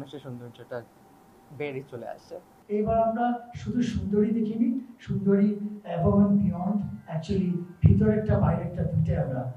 মানুষের সৌন্দর্যটা বেড়ে চলে আসে এবার আমরা শুধু সুন্দরী দেখিনি সুন্দরী এবং বিয়ন্ড অ্যাকচুয়ালি ভিতরেরটা বাইরেরটা দুইটাই আমরা